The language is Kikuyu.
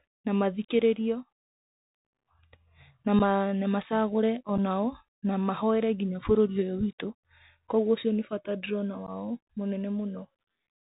na mathikĩrĩrio na macagũre onao na mahoere nginya bũrũri ũyũ witũ. Koguo ũcio nĩ bata ndĩrona wao mũnene mũno.